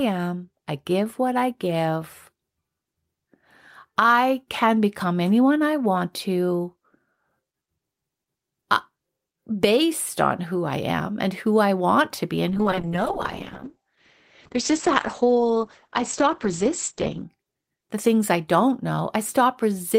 am, I give what I give. I can become anyone I want to uh, based on who I am and who I want to be and who I know I am. There's just that whole I stop resisting the things I don't know. I stop